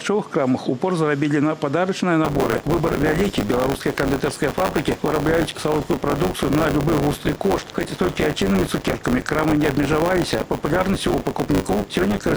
харчовых крамах упор зрабілі на подарочные наборы. Выбор вялікі Белорусские кондитерские фабрики вырабатывают салодкую продукцию на любы густы кошт. Хаця только айчыннымі цукерками. крамы не абмежаваліся. А Папулярнасцю у покупников сегодня